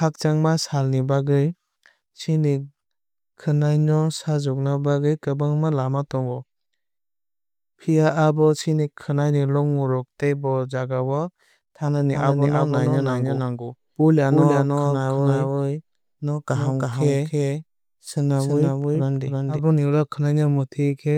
khakchangma salni bagwui chini khwnai no sajokna bagwui kwbangma lama tongo. Phiaba abo chini khwnai ni logmung rong tei bo jagao thannai abo no naina nango. Puila no khwnani no kaham khe suwui fwran di. Aboni ulo khwnai no bwmwtwui khe